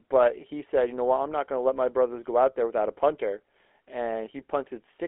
But he said, you know what, I'm not going to let my brothers go out there without a punter. And he punted six